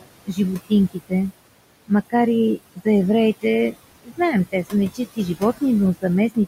животинките? Макар и за евреите, знаем, те са нечисти животни, но за местните